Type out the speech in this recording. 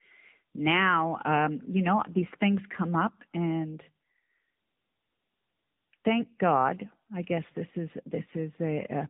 Now, um, you know, these things come up and thank God. I guess this is, this is a, a